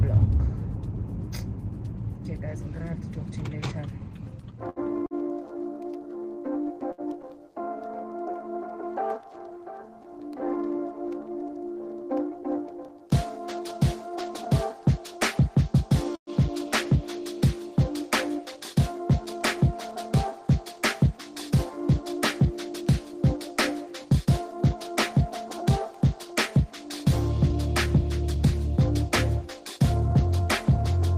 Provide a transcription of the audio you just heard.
Okay, guys, I'm gonna have to talk to you later.